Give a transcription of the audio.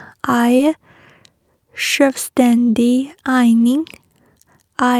ei sjølvstendig eining,